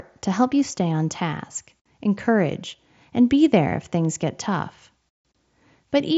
to help you stay on task, encourage, and be there if things get tough. But